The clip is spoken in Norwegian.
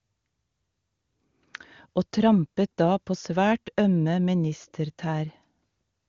Og trampet da på svært ømme ministertær.